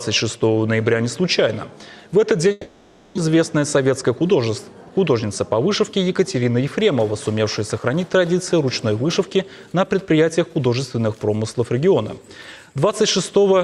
26 ноября не случайно. В этот день известная советская художественница художница по вышивке Екатерина Ефремова, сумевшая сохранить традиции ручной вышивки на предприятиях художественных промыслов региона. 26